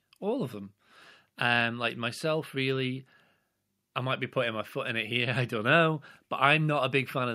all of them. Um, like myself, really, I might be putting my foot in it here, I don't know, but I'm not a big fan of